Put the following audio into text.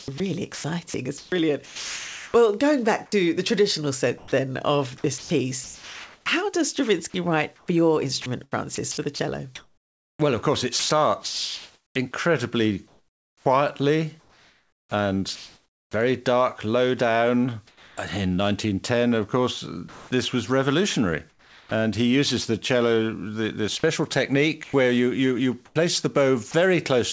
really exciting. It's brilliant. Well, going back to the traditional sense then of this piece, how does Stravinsky write for your instrument, Francis, for the cello? Well, of course, it starts incredibly quietly and very dark, low down. In 1910, of course, this was revolutionary. And he uses the cello, the, the, special technique where you, you, you place the bow very close